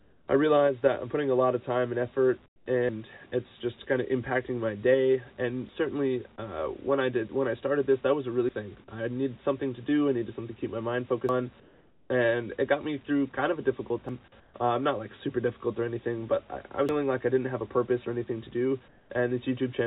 I realized that I'm putting a lot of time and effort and it's just kind of impacting my day and certainly uh, when i did when i started this that was a really thing i needed something to do i needed something to keep my mind focused on and it got me through kind of a difficult time uh, I'm not like super difficult or anything but I, I was feeling like i didn't have a purpose or anything to do and this youtube channel